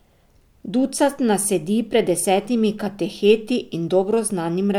Ducat nas sedi pred desetimi kateheti in dobro znanim